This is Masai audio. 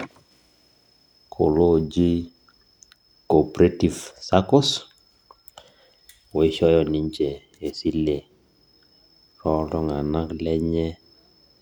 kulo ooji co-operative saccos oishopyo ninche esilen oltunganak lenyena,